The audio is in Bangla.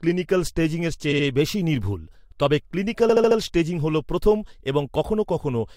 ক্লিনিকাল স্টেজিংয়ের চেয়ে বেশি নির্ভুল, তবে ক্লিনিকাল স্টেজিং হল প্রথম এবং কখনও কখনও